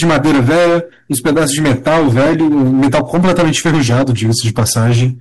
de madeira velha, uns pedaços de metal velho, um metal completamente enferrujado, diga-se de passagem.